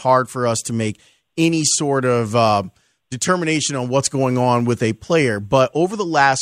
hard for us to make any sort of uh, determination on what's going on with a player. But over the last